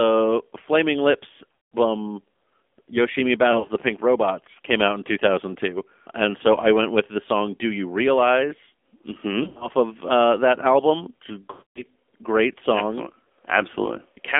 The Flaming Lips album, Yoshimi Battles the Pink Robots, came out in 2002, and so I went with the song "Do You Realize" mm-hmm. off of uh, that album. great, great song. Excellent. Absolutely.